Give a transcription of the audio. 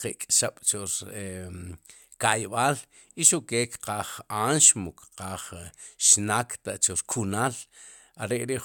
qe'kxab' chu e rka'yb'al i xuq kee kqaaj anx mu kqaaj xnaak, chu rkunaal are ri